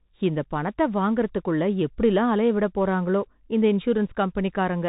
இந்த பணத்தை வாங்கறதுக்குள்ள எப்படிலா அலைய விட போறாங்களோ இந்த இன்சூரன்ஸ் கம்பெனி காரங்க